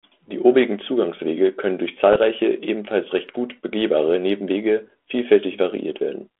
Die obigen Zugangswege können durch zahlreiche, ebenfalls recht gut begehbare Nebenwege vielfältig variiert werden.